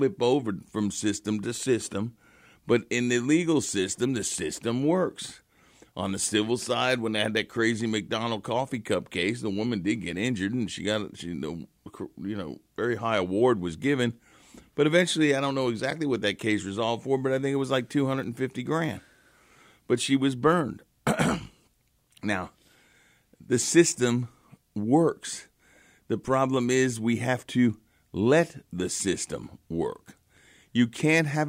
flip over from system to system, but in the legal system, the system works. On the civil side, when they had that crazy McDonald coffee cup case, the woman did get injured, and she got she you know very high award was given, but eventually I don't know exactly what that case resolved for, but I think it was like two hundred and fifty grand. But she was burned. now, the system works. The problem is we have to let the system work. You can't have